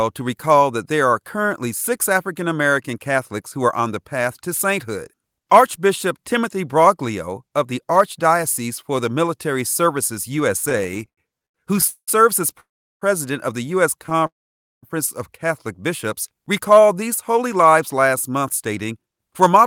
to recall that there are currently 6 African American Catholics who are on the path to sainthood. Archbishop Timothy Broglio of the Archdiocese for the Military Services USA, who serves as president of the U.S. Conference of Catholic Bishops, recalled these holy lives last month, stating, For models